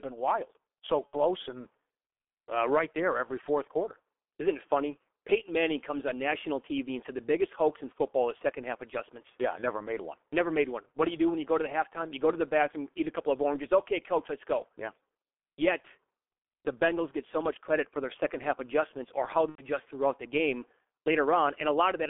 been wild. So close and uh, right there every fourth quarter. Isn't it funny? Peyton Manning comes on national TV and said the biggest hoax in football is second half adjustments. Yeah, I never made one. Never made one. What do you do when you go to the halftime? You go to the bathroom, eat a couple of oranges. Okay, coach, let's go. Yeah. Yet, the Bengals get so much credit for their second half adjustments or how adjust throughout the game later on. And a lot of that